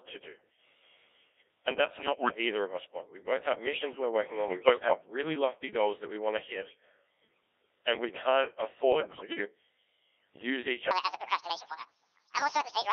to do. And that's not what either of us want. We both have missions we're working on. We both have really lofty goals that we want to hit. And we can't afford to use each other as a procrastination for that. I'm also at the stage right